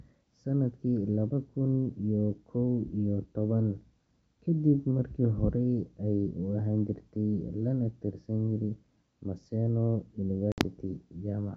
sannadkii laba kun iyo kow iyo toban, ka dib markii horey ay u ahaan jirtay laan ka tirsan Maseno University.